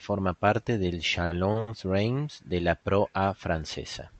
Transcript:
forma parte del Châlons Reims de la Pro A francesa.